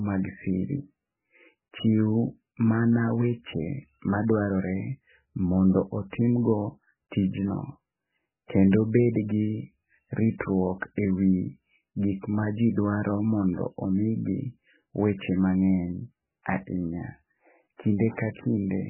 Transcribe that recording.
mag siri .Chiw mana weche madwarore mondo otim go tijno . Kendo bed gi ritruok ewi gik ma jii dwaro modno pomigi weche mang'eny ahinya. kinde ka kinde